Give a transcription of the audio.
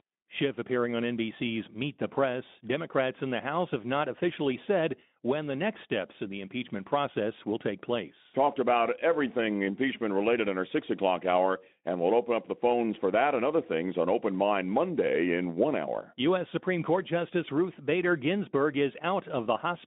Schiff appearing on NBC's Meet the Press, Democrats in the House have not officially said when the next steps in the impeachment process will take place. Talked about everything impeachment related in our 6 o'clock hour, and we'll open up the phones for that and other things on Open Mind Monday in one hour. U.S. Supreme Court Justice Ruth Bader Ginsburg is out of the